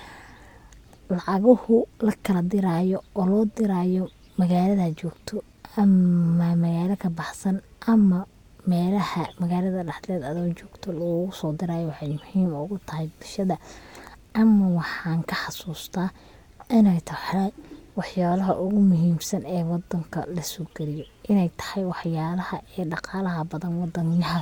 lacaguhu lakala dirayo oo loo dirayo magaaladad jogto ama magaala kabaxsan melaha magaalada dhaxdeed aado jogto luguguso dirayo waxay muhiim ogu tahay bulshada ama waxan kaxasuusta inay tahay wax yalaha ogu muhiimsan ee wadanka lasoo geliyo inay tahay wax yalaha ee dhaqalaha badan ee wadanka